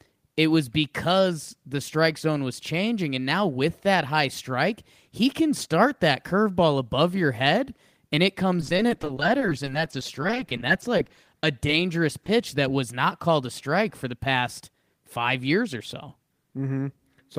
it was because the strike zone was changing. And now, with that high strike, he can start that curveball above your head and it comes in at the letters, and that's a strike. And that's like a dangerous pitch that was not called a strike for the past five years or so. Mm-hmm. It's